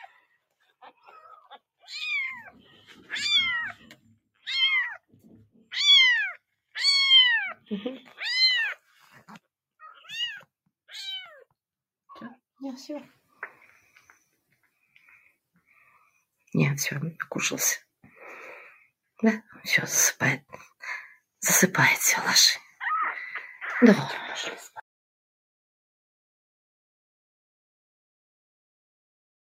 Угу. Все. меня, все, накушался. Да, все, засыпает. Засыпает все наше. Да.